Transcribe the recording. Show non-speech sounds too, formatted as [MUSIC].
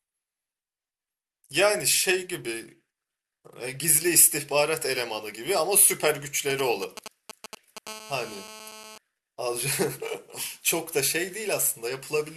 Yani şey gibi e, gizli istihbarat elemanı gibi ama süper güçleri olan. Hani az [LAUGHS] çok da şey değil aslında yapılabilir